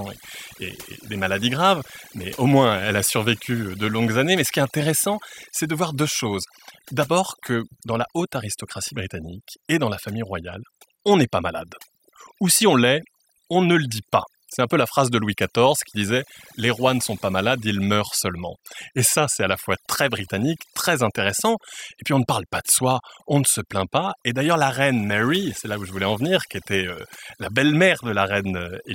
et, des maladies graves, mais au moins elle a survécu de longues années. Mais ce qui est intéressant, c'est de voir deux choses. D'abord que dans la haute aristocratie britannique et dans la famille royale, on n'est pas malade ou si on l'est, on ne le dit pas. C'est un peu la phrase de Louis XIV qui disait Les rois ne sont pas malades, ils meurent seulement. Et ça, c'est à la fois très britannique, très intéressant. Et puis on ne parle pas de soi, on ne se plaint pas. Et d'ailleurs, la reine Mary, c'est là où je voulais en venir, qui était euh, la belle-mère de la reine